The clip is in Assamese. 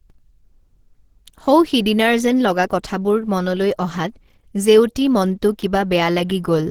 সৌসিদিনাৰ যেন লগা কথাবোৰ মনলৈ অহাত জেউতী মনটো কিবা বেয়া লাগি গল